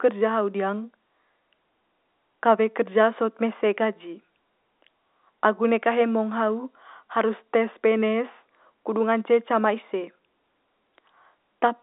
kerja hau diang kawe kerja sot mese gaji. Agu neka hemong hau harus tes pe- en- es kudu ngance cama ise. tapi